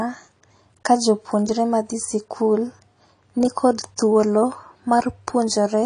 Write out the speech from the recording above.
ka jopuonjore madhi sikul nikod thuolo mar puonjore